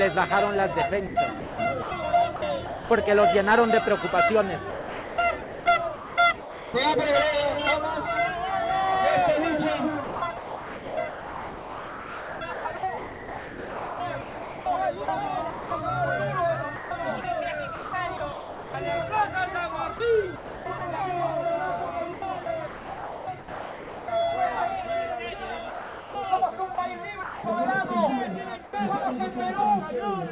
les bajaron las defensas, porque los llenaron de preocupaciones. señores!